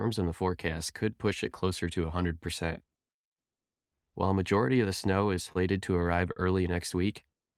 in the forecast could push it closer to 100%. While a majority of the snow is slated to arrive early next week,